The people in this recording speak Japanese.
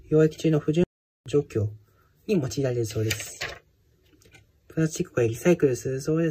溶液中の不純除去に用いられるそうです。プラスチックれリサイクルするそうで